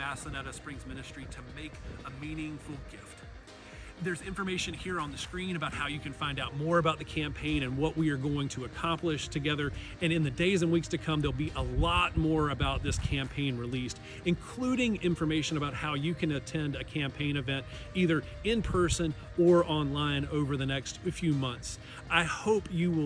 Massanetta Springs Ministry to make a meaningful gift. There's information here on the screen about how you can find out more about the campaign and what we are going to accomplish together. And in the days and weeks to come, there'll be a lot more about this campaign released, including information about how you can attend a campaign event either in person or online over the next few months. I hope you will